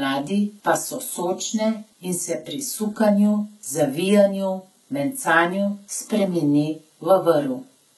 pa so sočne in se pri sukanju, zavijanju, mencanju spremene v vrv.